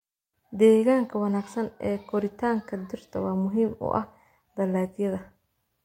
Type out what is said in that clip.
Deegaanka wanaagsan ee koritaanka dhirta waa muhiim u ah dalagyada.